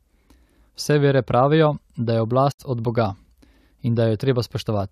Vse vere pravijo, da je oblast od Boga in da jo je treba spoštovati.